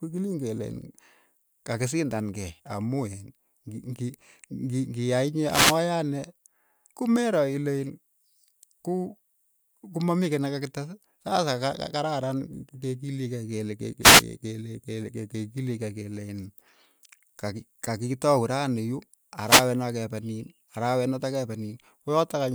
chu kilen kele kakisindan kei amu iin ngi- ngi- ngiyai inye amayoe anee ko me roo ile iin ko uu ko ma mii kei ne kakitees, sasa ka- kararan ke- ke kekilikei kele ke- ke- ke kekilikei kele iin kaki kakitau rani yu araweno kepe niin, arawet neto kepo niin ko yotok